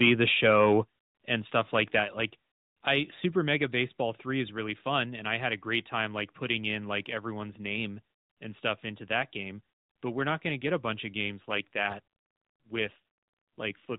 the show and stuff like that. Like I Super Mega Baseball 3 is really fun and I had a great time like putting in like everyone's name and stuff into that game, but we're not going to get a bunch of games like that with like